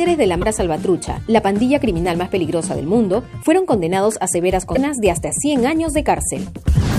de la Mara Salvatrucha, la pandilla criminal más peligrosa del mundo, fueron condenados a severas condenas de hasta 100 años de cárcel.